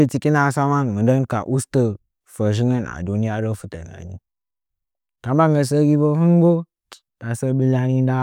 tɨkina tsama vidən ka ustə fəzhingən aduni yaru fɨtə ni tsamanginə səgi hɨn bo tasə sə ɓill ani nda